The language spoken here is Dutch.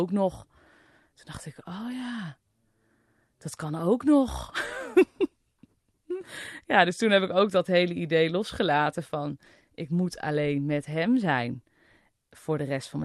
ook nog. Toen dacht ik, oh ja, dat kan ook nog. ja, dus toen heb ik ook dat hele idee losgelaten van ik moet alleen met hem zijn. Voor de rest van mijn